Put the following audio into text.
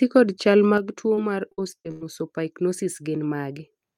kod chal mag tuo mar Osteomesopyknosis gin mage?